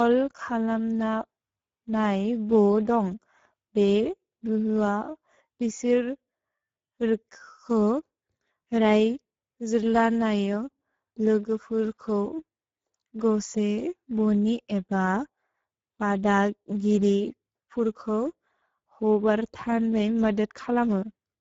कोल् कलमु ननि बो दोन्ग्। भे गुहुअ पिसुर् रुक्खुक्, रै जिर्लनयो लोगु पुर्कु गोसे बोनि एब बद गिरि पुर्कु होबर् तन्वेन् मदत् कलमु।